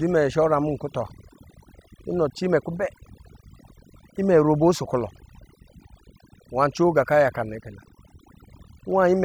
imɛ shɔramu nkɔ tɔ, inɔ dɔ ci imɛ kubɛ imɛ robo ɔsɔ kulɔ nwa ancoo nga kɔ a yakan nɛ kɛ na, nwa imɛ